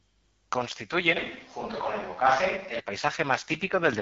Constituyen, junto con el "bocage", el paisaje más típico del